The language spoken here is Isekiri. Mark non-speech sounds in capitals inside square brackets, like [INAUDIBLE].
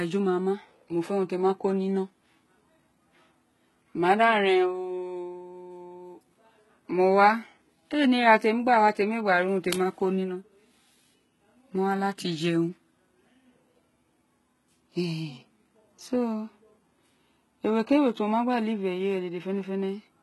eju mã ma mo fé urun temi wa ko ni no mo ma da ren oo ooooo mo wa éè ní ira temi ma ri urun temi wáà ko nrino mo wa la tí je urun [UNINTELLIGIBLE] ewe kí ewoe tí uwo ma da [UNINTELLIGIBLE] wí eyi wẽ ded fenefene